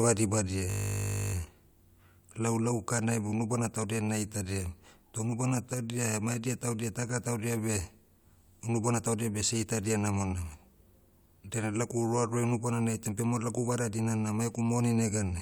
dibadia, laulau kanai beh unubana taudia naitadia, unubana taudia maedia taudia taga taudia beh, unubana taudia beh seitadia namonamo. Dainai lagu roaroa unubana naitaiam bema lagu vara dinana maegu moni neganai,